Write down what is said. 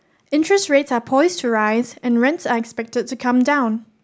interest rates are poised to rise and rents are expected to come down